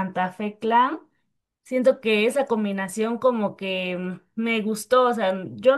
Santa Fe Clan. Siento que esa combinación como que mm, me gustó, o sea, yo